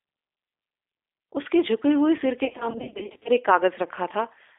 उसके झुके हुए सिर के सामने मेज पर एक कागज रखा था